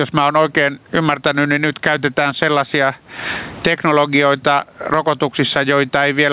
jos mä oon oikein ymmärtänyt, niin nyt käytetään sellaisia – teknologioita rokotuksissa, joita ei vielä